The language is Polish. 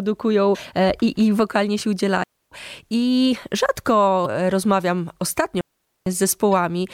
produkują, e, i, i wokalnie się udzielają. I rzadko rozmawiam ostatnio, z zespołami.